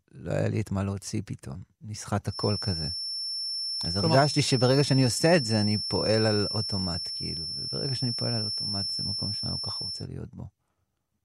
לא היה לי את מה להוציא פתאום. נסחט הכל כזה. אז כלומר... הרגשתי שברגע שאני עושה את זה, אני פועל על אוטומט, כאילו. וברגע שאני פועל על אוטומט, זה מקום שאני לא כל כך רוצה להיות בו.